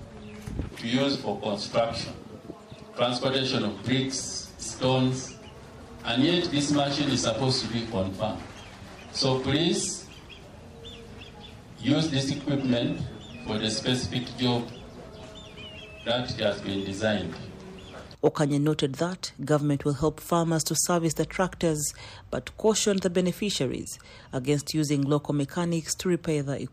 to use for construction, transportation of bricks, stones, and yet this machine is supposed to be on farm. So please use this equipment for the specific job that has been designed. Okanya noted that government will help farmers to service the tractors, but cautioned the beneficiaries against using local mechanics to repair the